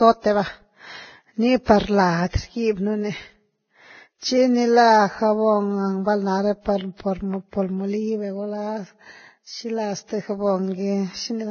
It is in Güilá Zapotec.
zote va, ni par lady rgib nuni, tchi ni la jabon val nare pal, palmolive gula xila zth jabon gy, xini